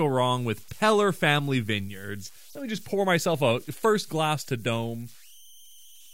go wrong with Peller Family Vineyards. Let me just pour myself a first glass to dome.